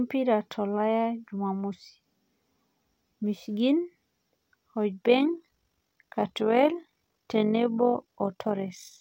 lempira tolaya Jumamosi: Mcginn, Hojberg, Cantwell tenebo o Torres